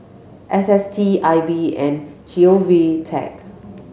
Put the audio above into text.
S S T I B and G O V Tech